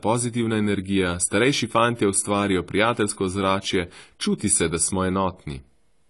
pozitivna energija, starejši fantje ustvarijo prijateljsko ozračje, čuti se, da smo enotni.